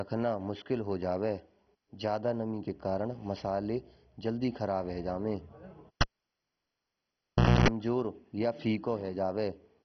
रखना मुश्किल हो जावे। ज्यादा नमी के कारण मसाले जल्दी खराब है जावे। कमजोर या फीको है जावे।